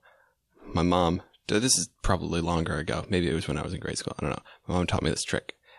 my mom this is probably longer ago. Maybe it was when I was in grade school. I don't know. My mom taught me this trick,